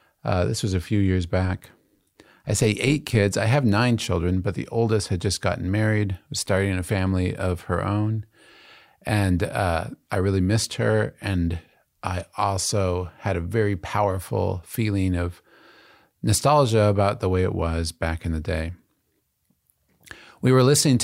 Uh, this was a few years back. I say eight kids. I have nine children, but the oldest had just gotten married, was starting a family of her own. And uh, I really missed her. And I also had a very powerful feeling of nostalgia about the way it was back in the day. We were listening to